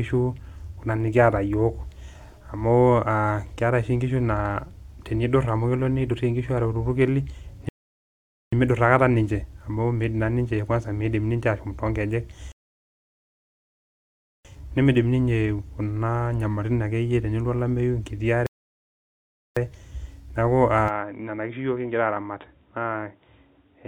kishu Kuna nikiata yiok amu keetae nkishu naa tenidur amu keyau neidurieki nkishu aareu irpurkeli, nimidur naa aikata ninche amu nidim naa ninche ashomo toonkejenk, nemeidim akeyie kuna nyamalitin tenelotu olameyu enkiti aare ,neeku nena kishu yiok kingira aramat naa